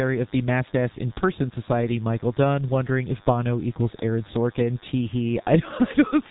of the Mastass in Person Society, Michael Dunn, wondering if Bono equals Aaron Sorkin. Tee hee. I don't, I don't